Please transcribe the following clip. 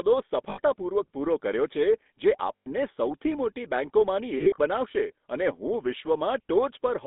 સોદો સફળતાપૂર્વક પૂરો કર્યો છે, જે આપણને સૌથી મોટી બેંકોમાંની એક બનાવશે અને હું વિશ્વમાં ટોચ પર